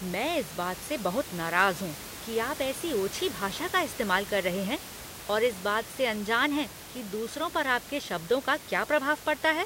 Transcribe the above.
मैं इस बात से बहुत नाराज हूँ कि आप ऐसी ओछी भाषा का इस्तेमाल कर रहे हैं और इस बात से अनजान हैं कि दूसरों पर आपके शब्दों का क्या प्रभाव पड़ता है।